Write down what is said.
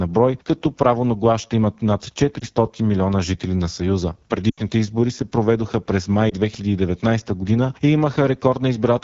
на брой, като право на глас ще имат над 400 милиона жители на Съюза. Предишните избори се проведоха през май 2019 година и имаха рекордна избирателна